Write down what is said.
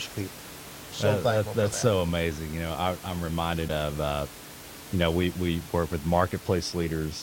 people. So uh, thankful. That's, that's that. so amazing. You know, I, am reminded of, uh, you know, we, we work with marketplace leaders